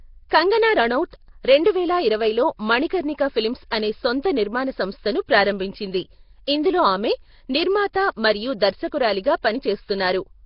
కంగనా రనౌత్ రెండువేల ఇరవైలో మణికర్ణిక ఫిల్మ్స్ అనే సొంత నిర్మాణ సంస్థను ప్రారంభించింది, ఇందులో ఆమె నిర్మాత మరియు దర్శకురాలిగా పని చేస్తున్నారు.